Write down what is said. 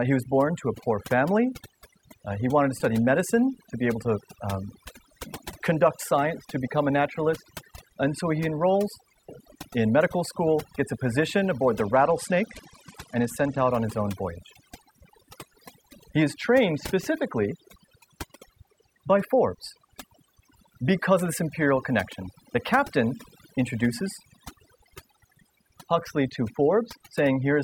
Uh, he was born to a poor family. Uh, he wanted to study medicine to be able to um, conduct science, to become a naturalist. And so he enrolls in medical school, gets a position aboard the rattlesnake, and is sent out on his own voyage. He is trained specifically by Forbes because of this imperial connection. The captain introduces Huxley to Forbes, saying, Here is